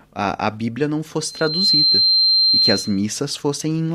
a, a Bíblia não fosse traduzida, e que as missas fossem em